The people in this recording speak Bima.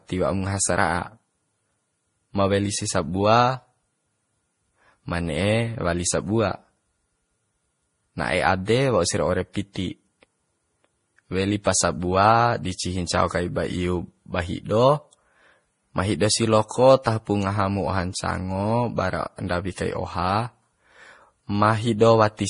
Wati wa'u mu ngaha sara'a ma weli si sabua ma ne'e wali sabua na'e ade waus ra ore piti weli pa sabua di ncihi ncao kai ba iu ba hido ma hido si loko taho pu ngaha mu oha ncango bara ndawi kai oha ma hido wati